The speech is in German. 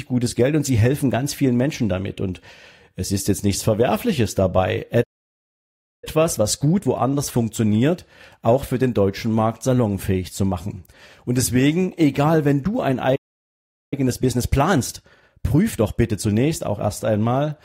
gutes Geld und sie helfen ganz vielen Menschen damit. Und es ist jetzt nichts Verwerfliches dabei, etwas, was gut woanders funktioniert, auch für den deutschen Markt salonfähig zu machen. Und deswegen, egal wenn du ein eigenes Business planst, prüf doch bitte zunächst auch erst einmal,